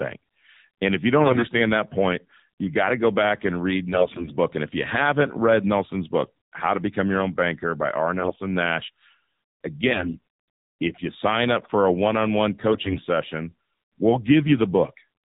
bank. And if you don't understand that point, you got to go back and read Nelson's book. And if you haven't read Nelson's book, how to Become Your Own Banker by R. Nelson Nash. Again, if you sign up for a one on one coaching session, we'll give you the book.